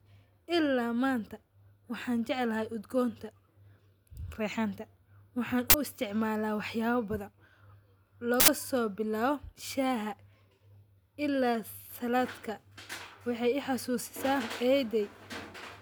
ila manta waxan jeclahay udgoon ta rexanta. Waxan uu isticmala wax yala badhaan looga sobilwa shaah ila salaadka. waxay i xasusisaa ayeeyday